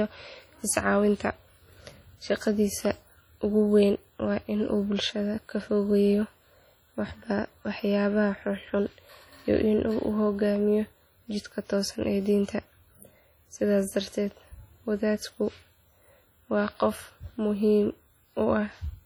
iscaawinta. Shaqadiisa ugu weyn waa in uu bulshada ka fogeeyo waxyaabaha xunxun iyo in uu ku hoggaamiyo jidka toosan ee diinta. Sidaas darteed wadaadku waa qof muhiim u ah